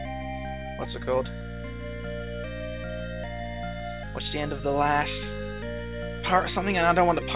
What's it called? Watch the end of the last part or something, and I don't want the